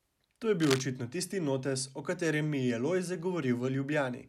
To je bil očitno tisti notes, o katerem mi je Lojze govoril v Ljubljani.